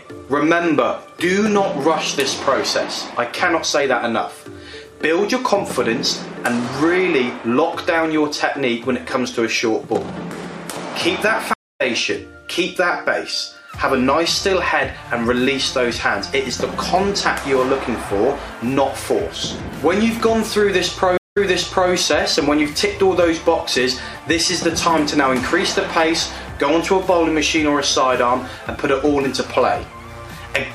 Remember, do not rush this process. I cannot say that enough. Build your confidence and really lock down your technique when it comes to a short ball. Keep that foundation, keep that base, have a nice still head and release those hands. It is the contact you're looking for, not force. When you've gone through this process and when you've ticked all those boxes, this is the time to now increase the pace, go onto a bowling machine or a sidearm and put it all into play.